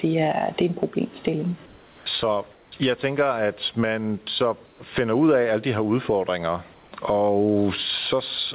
det er, det er en problemstilling. Så jeg tænker, at man så finder ud af alle de her udfordringer, og så,